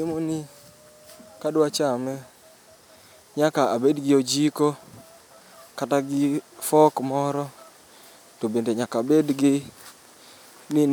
Chiemoni kadwa chame nyaka abed gi ojiko kata gi fork moro to bende nyaka abed gi